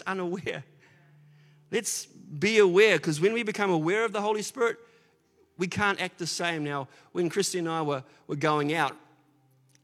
unaware. Let's be aware, because when we become aware of the Holy Spirit, we can't act the same. Now, when Christy and I were, were going out,